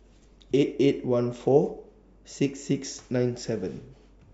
eight eight one four six six nine seven